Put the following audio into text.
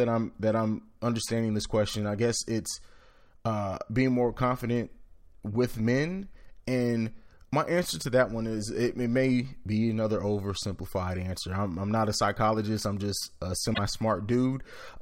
that I'm that I'm understanding this question. I guess it's uh, being more confident with men and my answer to that one is it, it may be another oversimplified answer. I'm, I'm, not a psychologist. I'm just a semi-smart dude.